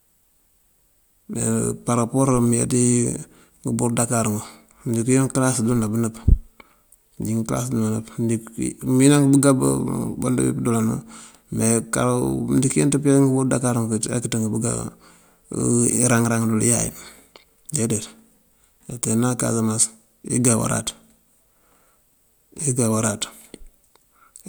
Parapor mëyá ţí umburu dakar wun mëndiŋ wín këlas duna dí inëp këlas dí inëp. Mëwín nak bëgá banjá budoolanu me ká mëndiŋ yeenţ pëyá umburu dakar wun ajá kënţënk bëgá iraŋ iraŋ yun iyay deendeeţ. Teenan kasamas igá waráţ, igá waráţ.